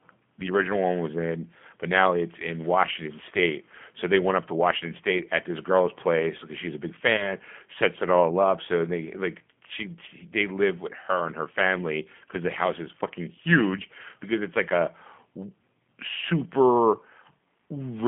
the original one was in, but now it's in Washington State. So they went up to Washington State at this girl's place because she's a big fan. Sets it all up so they like she, she they live with her and her family because the house is fucking huge because it's like a super rich